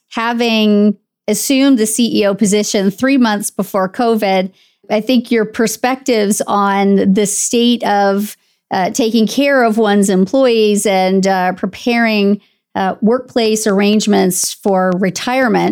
having assumed the CEO position three months before COVID, I think your perspectives on the state of uh, taking care of one's employees and uh, preparing uh, workplace arrangements for retirement.